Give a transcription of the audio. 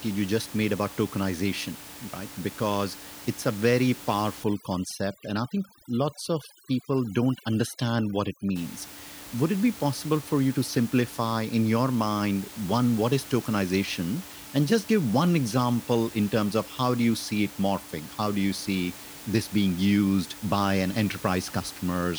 you just made about tokenization right? Because it's a very powerful concept. And I think lots of people don't understand what it means. Would it be possible for you to simplify in your mind, one, what is tokenization? And just give one example in terms of how do you see it morphing? How do you see this being used by an enterprise customers